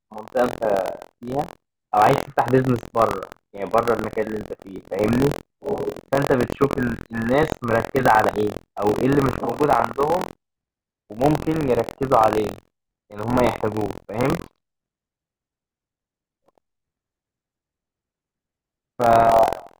المنطقه انت فيها او عايز تفتح بيزنس بره يعني بره المكان اللي انت فيه فاهمني فانت بتشوف ال- الناس مركزه على ايه او ايه اللي مش موجود عندهم وممكن يركزوا عليه يعني هم يحتاجوه فاهم